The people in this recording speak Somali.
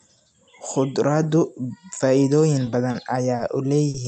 Khudradu faa'iidooyin badan ayay u leeyihiin